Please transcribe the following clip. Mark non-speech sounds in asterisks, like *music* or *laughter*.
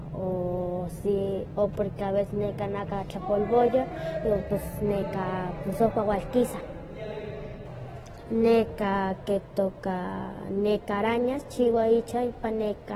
o si o porque a veces naka tlapolvohyoh *noise* iwan nekah pos ompa walkisah, *noise* nekahki itoka, kenah arañas kichiwah icha ipan nekah